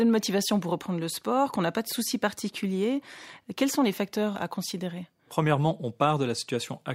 motivation pour reprendre le sport, qu'on n'a pas de soucis particuliers, quels sont les facteurs à considérer Premièrement, on part de la situation